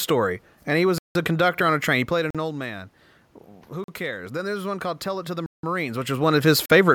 story, and he was a conductor on a train. He played an old man. Who cares? Then there's one called Tell It to the Marines, which was one of his favorite